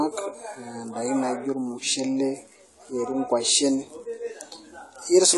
indaiki naijo ormushele eyieri inkuashen eyierr sii